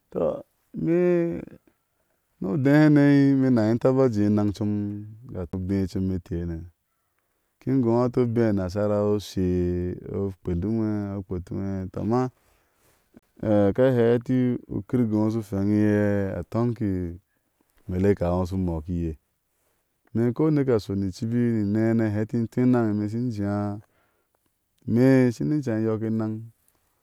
Tɔ hme ni odé hané ime inahi taba jé enaŋcom ga obé o com ete né. i gó a hɛti obé anasara o she o kpea tuŋwe o kpea tuŋwe, amma e a aka hɛti ukirigó iŋo u shu hweŋ e iye a toŋu umaleka iŋo u shu mɔko iye ni ko uneke a shɔni icibi nine ni a hɛti enaŋe meishi. jééa ime i shini can yɔke naŋ